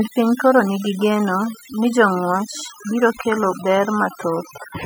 piny koro ni gi geno ni jongwech biro kelo ber mathoth